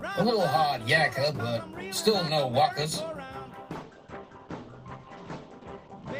little hard yakka, but still no walkers.